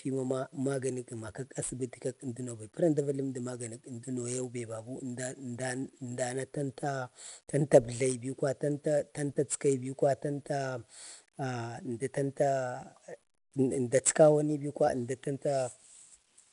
fima ma magani gəna ka asibiti, ka kənduno bi, pəra əmdi va jləmədi magani amduno yau be babu ənda ənda ənda ani tanta ətlbai bi kwaya tan tachki, ənda əchkawo ni bi kwaya ənda tan